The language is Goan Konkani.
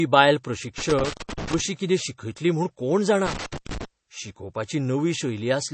बायल प्रशिक्षक कशी कितें शिकयतली म्हूण कोण जाणा! शिकोवपाची नवी शैली